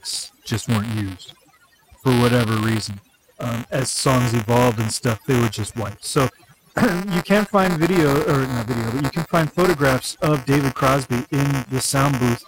takes just weren't used for whatever reason um, as songs evolved and stuff, they were just wiped. So you can find video or not video, but you can find photographs of David Crosby in the sound booth